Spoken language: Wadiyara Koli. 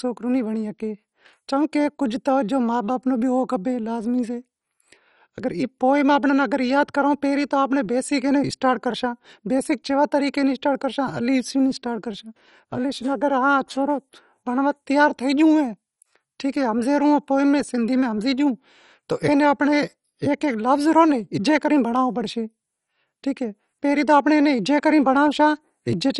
سوکرو نیں بھنڑے، چمکہ کجھ ما باپ نا بھی ہونڑ کھپے، لازمی سے، اگر پوئیم آپیں یاد کراوں تو پہریں آپاں ناں بیسک اسٹارٹ کرشاں۔ بیسک جیوے طریقے سیں اسٹارٹ کرشان الف شیں اسٹارٹ کرشان، ماناں تیار تھے گیوں، ہمزے گیوں، سندھی میں ہمزے گیوں تو ایک ایک لفظ روں ھجے کرے بھنڑانوڑوں پڑشے، پہری امیں ھجے کرے بھنڑانوشاں